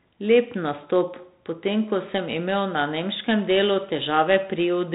Lep nastop, potem ko sem imel na nemškem delu težave pri